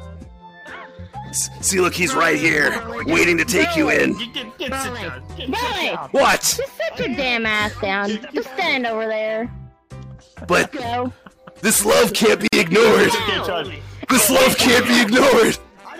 See, look, he's right here, waiting to take you in. Get, What? Just sit your damn ass down. Just stand over there. But this love can't be ignored. This love can't be ignored.